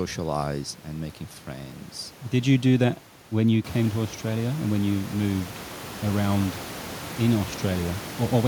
socialize and making friends. Did you do that when you came to Australia and when you moved around in Australia or, or when